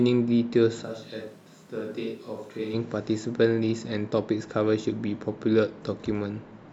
training details such as the date of training participant list and topics covered should be properly documented